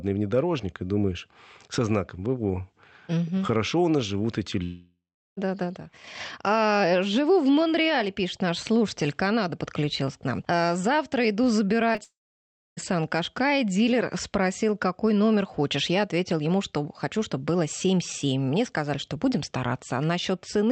внедорожник и думаешь со знаком, его Угу. Хорошо у нас живут эти да, да, да. А, живу в Монреале, пишет наш слушатель. Канада подключилась к нам. А, завтра иду забирать Nissan Qashqai. Дилер спросил, какой номер хочешь. Я ответил ему, что хочу, чтобы было 7-7. Мне сказали, что будем стараться. А насчет цены